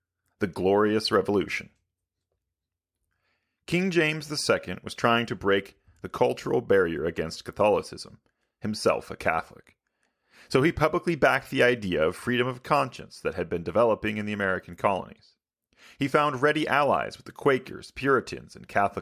The Glorious Revolution. King James II was trying to break the cultural barrier against Catholicism, himself a Catholic. So he publicly backed the idea of freedom of conscience that had been developing in the American colonies. He found ready allies with the Quakers, Puritans, and Catholic